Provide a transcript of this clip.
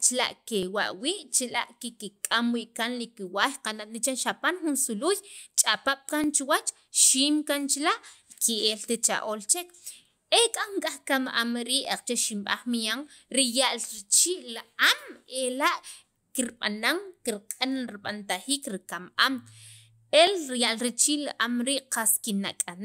chila' kik'am wii' kaan kiwaay qana't ne chiran xapan jun suluuy ch'apap kaan chuwach, xim kaan chila' ki'elt cha ool chek ek'an nik'yaj kam am rii' aqache' xinb'aj miyaal riya'l richii' li am ela' kirb'anan kiq'an rib'antajiik li kam am el riya'l richii' li am rii' qas kinak'anek.